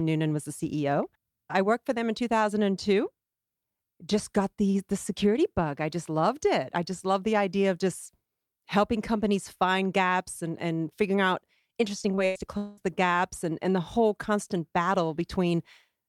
Noonan was the CEO. I worked for them in 2002. Just got the the security bug. I just loved it. I just loved the idea of just helping companies find gaps and and figuring out interesting ways to close the gaps and, and the whole constant battle between,